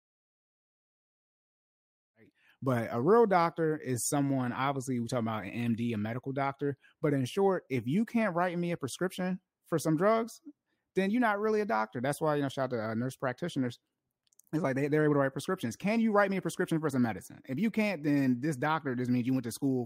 doctors. A lot a doctor means you have a doctorate, right? But a real doctor is someone, obviously, we're talking about an MD, a medical doctor. But in short, if you can't write me a prescription for some drugs, then you're not really a doctor. That's why, you know, shout out to uh, nurse practitioners. It's like they, they're able to write prescriptions. Can you write me a prescription for some medicine? If you can't, then this doctor just means you went to school